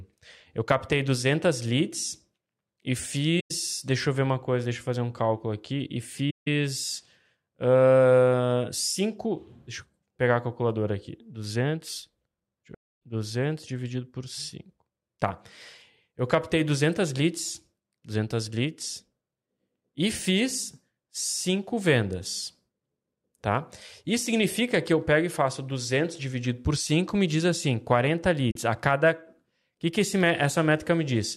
Eu captei 200 leads e fiz. Deixa eu ver uma coisa, deixa eu fazer um cálculo aqui. E fiz. Uh, 5. deixa eu pegar a calculadora aqui. 200, deixa eu 200 dividido por 5. Tá. Eu captei 200 leads, 200 leads e fiz 5 vendas. Tá? Isso significa que eu pego e faço 200 dividido por 5, me diz assim, 40 leads. A cada... O que, que esse, essa métrica me diz?